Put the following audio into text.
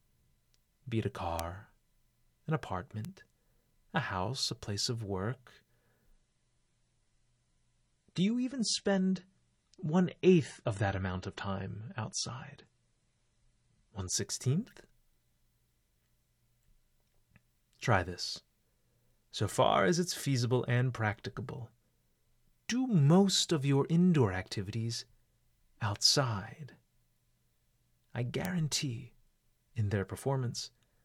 Be it a car, an apartment, a house, a place of work. Do you even spend one eighth of that amount of time outside? One sixteenth? Try this so far as it's feasible and practicable. Do most of your indoor activities outside. I guarantee in their performance,